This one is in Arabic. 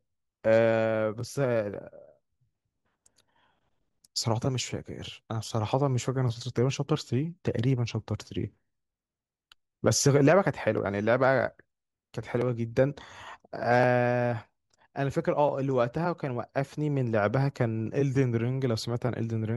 آه بس آه، صراحة مش فاكر انا صراحة مش فاكر انا وصلت تقريبا شابتر 3 تقريبا شابتر 3 بس اللعبة كانت حلوة يعني اللعبة كانت حلوة جدا آه انا فاكر اه اللي وقتها كان وقفني من لعبها كان Elden Ring لو سمعت عن Elden